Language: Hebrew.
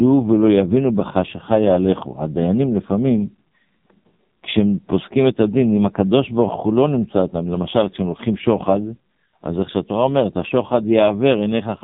ולא יבינו בחשכה יהלכו. הדיינים לפעמים, כשהם פוסקים את הדין, אם הקדוש ברוך הוא לא נמצא איתם, למשל כשהם לוקחים שוחד, אז איך שהתורה אומרת, השוחד יעוור עיני